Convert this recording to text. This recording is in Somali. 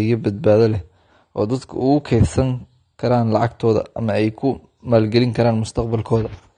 adeegyo badbaado leh oo dadku ugu keydsadaan lacagtooda ama ay ku maalgeliyaan mustaqbalkooda.